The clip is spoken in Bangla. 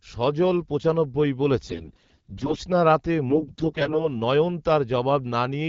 সজল পঁচানব্বই বলেছেন, জোছনা রাতে মুগ্ধ কেন নয়ন তার জবাব না নিয়েই